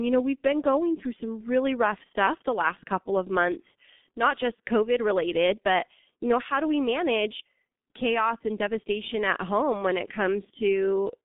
you know, we've been going through some really rough stuff the last couple of months, not just COVID related, but, you know, how do we manage chaos and devastation at home when it comes to,